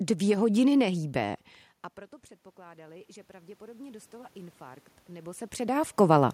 dvě hodiny nehýbe a proto předpokládali, že pravděpodobně dostala infarkt nebo se předávkovala.